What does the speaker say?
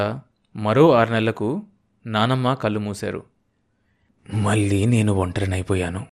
మరో ఆరు నెలలకు నానమ్మ కళ్ళు మూశారు మళ్ళీ నేను ఒంటరినైపోయాను